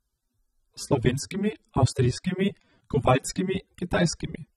Slovenskimi, avstrijskimi, kuvajtskimi, kitajskimi.